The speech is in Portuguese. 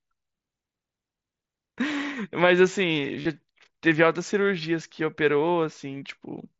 Mas, assim, já teve altas cirurgias que operou, assim, tipo,